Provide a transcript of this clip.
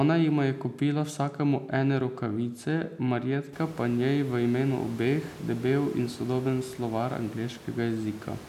Ona jima je kupila vsakemu ene rokavice, Marjetka pa njej v imenu obeh debel in sodoben slovar angleškega jezika.